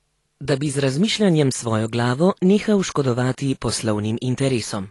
Da bi z razmišljanjem s svojo glavo nehal škodovati poslovnim interesom.